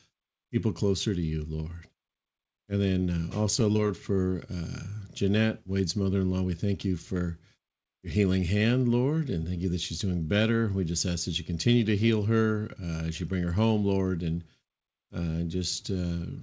people closer to you, Lord. And then uh, also, Lord, for uh, Jeanette, Wade's mother in law, we thank you for your healing hand, Lord, and thank you that she's doing better. We just ask that you continue to heal her uh, as you bring her home, Lord, and uh, just uh, uh,